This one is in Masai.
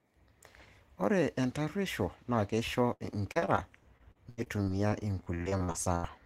Ore entaruesho naa keisho inkera teimetumia inkulie masaa.